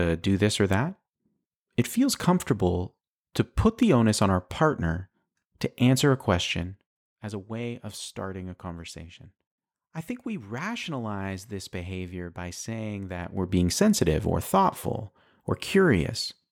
do this or that? it feels comfortable to put the onus on our partner to answer a question as a way of starting a conversation. I think we rationalize this behavior by saying that we're being sensitive or thoughtful or curious